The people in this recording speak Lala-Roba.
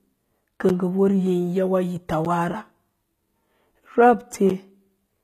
kə ngə wər yin yawa yi tawara, rabte